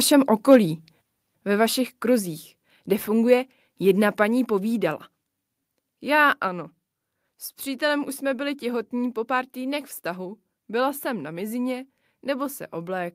vašem okolí, ve vašich kruzích, kde funguje jedna paní povídala. Já ano. S přítelem už jsme byli těhotní po pár týdnech vztahu, byla jsem na mizině, nebo se oblékám